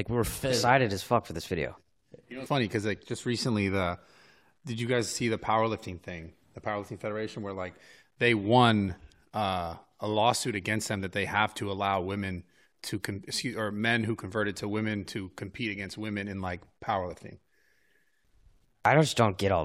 we're excited as fuck for this video. You know, it's funny because like just recently, the did you guys see the powerlifting thing? The powerlifting federation, where like they won uh, a lawsuit against them that they have to allow women to com- or men who converted to women to compete against women in like powerlifting. I just don't get all